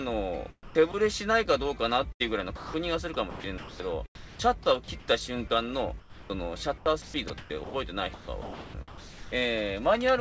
の、手ぶれしないかどうかなっていうぐらいの確認がするかもしれないんですけど、シャッターを切った瞬間の、その、シャッタースピードって覚えてない人が多いと思います。えー、マニュアル